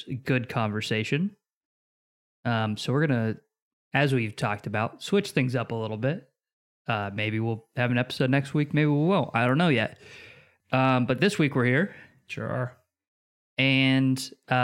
good conversation. Um, so we're gonna as we've talked about, switch things up a little bit. Uh, maybe we'll have an episode next week. Maybe we won't. I don't know yet. Um, but this week we're here. Sure are. And uh,